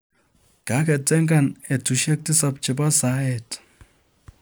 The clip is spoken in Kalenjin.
Kaketengan [etusiek tisap chebo saet